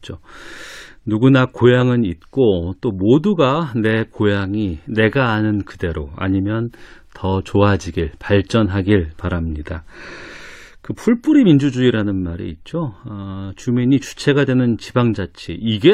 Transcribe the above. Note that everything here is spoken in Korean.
누구나 고향은 있고 또 모두가 내 고향이 내가 아는 그대로 아니면 더 좋아지길 발전하길 바랍니다. 그 풀뿌리 민주주의라는 말이 있죠. 어, 주민이 주체가 되는 지방자치 이게